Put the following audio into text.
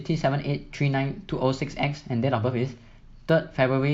T seven eight three nine two O six X and date of birth is third February